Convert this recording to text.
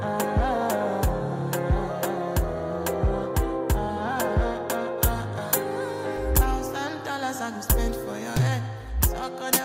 God was meant for your head. Talk on at